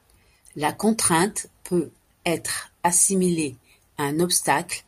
La contrainte peut être assimilée à un obstacle,